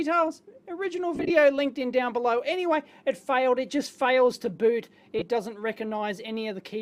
details, original video linked in down below. Anyway, it failed. It just fails to boot. It doesn't recognize any of the key